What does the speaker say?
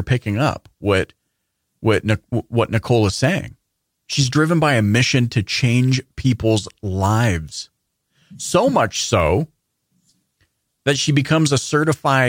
picking up what what what Nicole is saying. She's driven by a mission to change people's lives. So much so that she becomes a certified